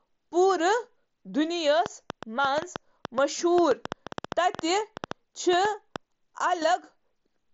زاننہٕ یوان، یتھ منٛز مختلف قسمک فن، موسیقی، خوراک تہٕ تہوار